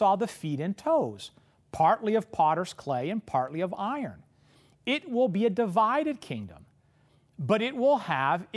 saw the feet and toes, partly of potter's clay and partly of iron. It will be a divided kingdom, but it will have